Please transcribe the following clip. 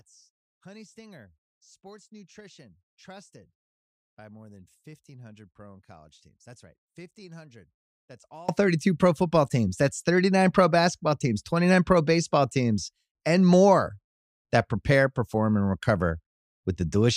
Honey Stinger, sports nutrition, trusted by more than 1,500 pro and college teams. That's right, 1,500. That's all 32 pro football teams. That's 39 pro basketball teams, 29 pro baseball teams, and more that prepare, perform, and recover with the delicious